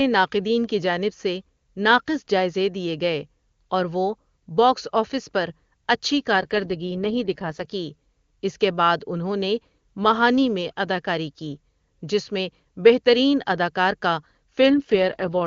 ناقدین کی جانب سے ناقص جائزے دیے گئے اور وہ باکس آفس پر اچھی کارکردگی نہیں دکھاسکی اس کے بعد انہوں نے مہانؑی میں اداکاری جس میں بہترین اداکار کا فلم فیئر ایوارڈ